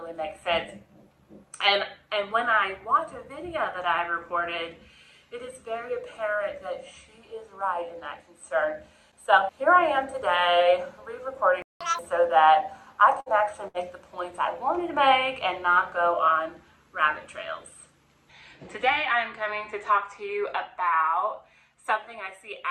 really make sense. And and when I watch a video that I recorded, it is very apparent that she is right in that concern. So here I am today, re-recording this so that I can actually make the points I wanted to make and not go on rabbit trails. Today I'm coming to talk to you about something I see